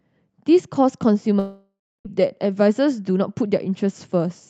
this caused consumers that advisers do not put their interest first